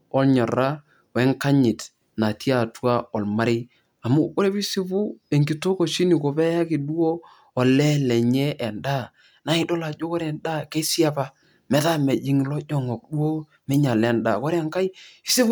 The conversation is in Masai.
o nyora we nkanyit natii atua ormarei, amu ore piisipu enkitok oshi eniko peyaki duo olee lenye endaa, naake idol ajo ore enda kisiepa metaa mejing' lojong'ok duo minyala endaa. Ore enkae isipu